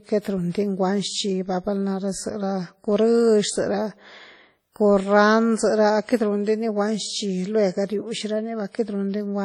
queity run di ni guand xchi va val’na za ra curëx, za’ra curand, zá ra queity run di ni guand xchi, lueg riux rani va, queity run din